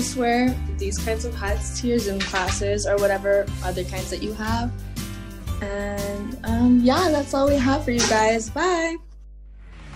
just wear these kinds of hats to your Zoom classes or whatever other kinds that you have. And um, yeah, that's all we have for you guys. Bye.